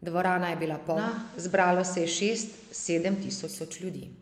Dvorana je bila polna, zbralo se je šest, sedem tisoč ljudi.